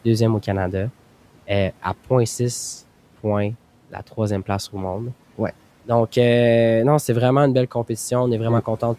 deuxième au Canada, euh, à 0.6 points la troisième place au monde. Ouais. Donc, euh, non, c'est vraiment une belle compétition. On est vraiment mm. contents